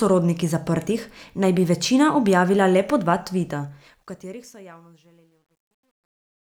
sorodniki zaprtih, naj bi večina objavila le po dva tvita, v katerih so javnost želeli obvestiti o policijskih